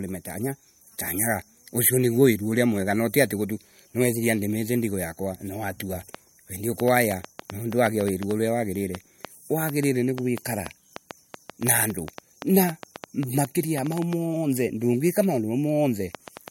urime ta nyata nyaga. Ucio niguo wiru uria mwega no ti ati niwethiria nimite ndigo yakwa, ugatua, vindi iyo ko waiya. Nduagia wiru uria wagirire. Wagirire ni guikara na and una makiria yam au, ndungiika maundu mau moothe,